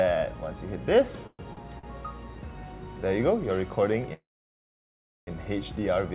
that once you hit this, there you go, you're recording in HDR